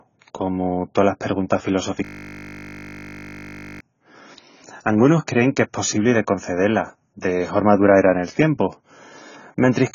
comu tolas perguntas filosóficas Angunus crein qu'es possibli de concedé-la de horma duraera nel tiempu, mentris